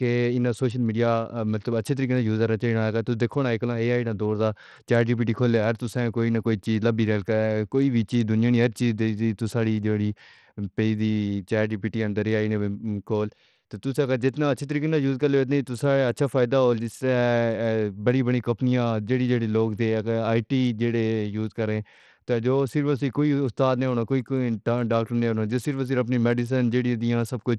کے اننا سوسیال میڈیا مطلب اچھے طریقے نال یوس توس دیکھو نہ ایے آی نا دور دا چیٹ جی پی ٹی کھوللا توساں کوئی نہ کوئی چھیز لب ہی کوئی وی چھیز دنیا نے ہر چھیز توس سڈھی پئے دی چیٹ جی پی ٹی ایے آئی کھول تے توس اگر جتنا اچھے طریقے نال یوس کارلو اتنی توساں اچھا فائدہ ہو جسسے بڈھی بڈھی قمپانیاں جیڈے جیڈے لوگ تے آئی ٹی جیڈے یوس کرے تے جو کوئی استاد کوئی ڈوکٹر جیسی لب دے میڈیسیں جیڈی دیاں سب کچ